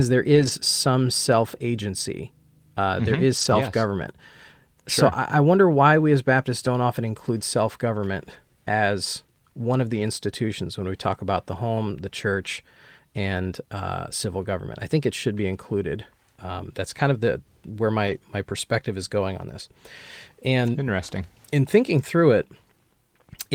there is some self-agency. Uh, mm-hmm. there is self-government. Yes. Sure. So I, I wonder why we as Baptists don't often include self-government as one of the institutions when we talk about the home, the church, and uh, civil government. I think it should be included. Um, that's kind of the where my my perspective is going on this. And interesting. In thinking through it,